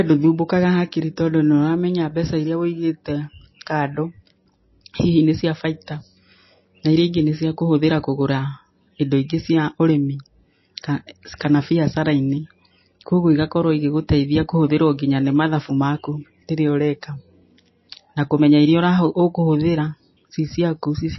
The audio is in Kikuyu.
ndũthumbũkaga hakiri, tondũ nĩ ũramenya mbeca irĩa wĩigĩte kando hihi nĩ cia baita na irĩa ingĩ nĩ cia kũhũthĩra kũgũra indo ingĩ cia ũrĩmi kana biacara-inĩ, koguo igakorwo igĩgũteithia kũhũthĩrwo kinya nĩ mathabu maku rĩrĩa ũreka na kũmenya irĩa ũkũhũthĩra ci ciaku ci